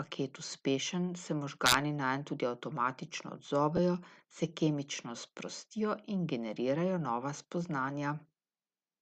paket uspešen, se možgani nanj tudi avtomatično odzovejo, se kemično sprostijo in generirajo nova spoznanja.